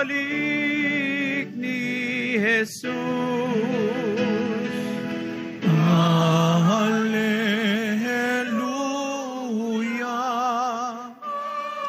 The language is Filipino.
pagbabalik ni Jesus.